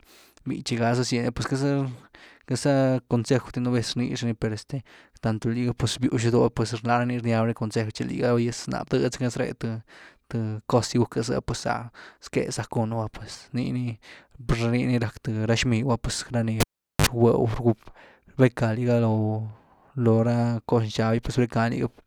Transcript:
bítchy gá za ziedni pues queity za, queity za consej’w di nú vez rnyx ra nii pues este tanto liga pues biwxu do’ah lagani rniab ni consejw liga, ná bdëdy zacka nez ré th-th cos ni gucka zë’ah per za zqué zack gunu’ah pues nii ni-nii ni rack th ra xmigw’a pues ra ni rgwbéw rbécá liga lo-lo ra cos nxab gy, rbecani liga,